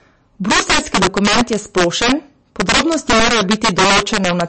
Bruseljski dokument je splošen, podrobnosti morajo biti določene v